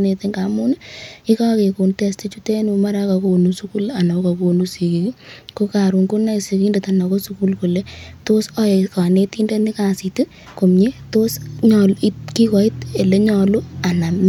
elenete ng'amun yekokekon testi ichutet maran ko kokonu sukul anan ko kokonu sikiik konoe sikindet anan ko sukul kolee toos yoe konetindoni kasit komie, toos nyolu kikoit elenyolu anan